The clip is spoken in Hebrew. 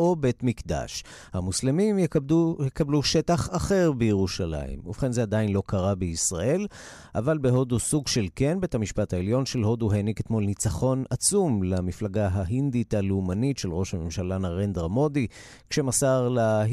או בית מקדש. המוסלמים יקבדו, יקבלו שטח אחר בירושלים. ובכן, זה עדיין לא קרה בישראל, אבל בהודו סוג של כן, בית המשפט העליון של הודו העניק אתמול ניצחון עצום למפלגה ההינדית הלאומנית של ראש הממשלה נרנדר מודי, כשמסר להינדואים